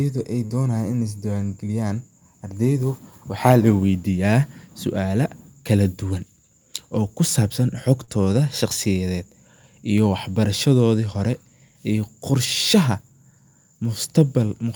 ay donayan inay is diwaan geliyan ardeydu waxaa laweydiya suala kala duban oo kusabsan xogtooda shaqsiyed iyo wax barashadoodi hore iyo qorshaha